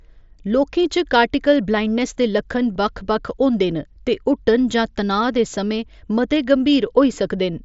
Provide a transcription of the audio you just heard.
लोकें च cortical blindness दे लक्षण बक्ख बक्ख होंदे न ते हुट्टन जां तनाऽ दे समें मते गंभीर होई सकदे न।